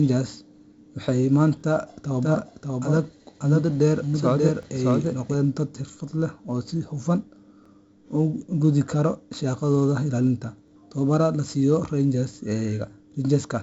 rangers waxa tobar muda dheer socday oo sihufan shaqathotha ugu kothikaroh waxa ilalinta tobarat lassiyoh oo rangers ka